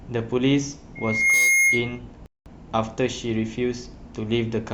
the police was called in after she refused to leave the